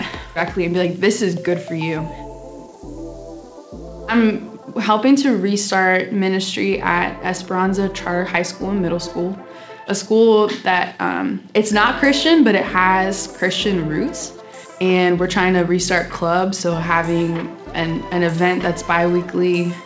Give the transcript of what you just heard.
directly and be like, this is good for you. I'm helping to restart ministry at Esperanza Charter High School and Middle School, a school that um, it's not Christian, but it has Christian roots. And we're trying to restart clubs, so having an, an event that's bi-weekly